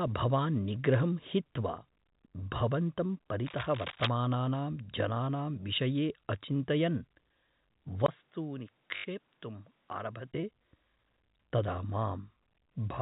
भवान् निग्रहं हित्वा भवन्तं परितः वर्तमानानां जनानां विषये अचिन्तयन् वस्तूनि क्षेप्तुम् आरभते तदा मां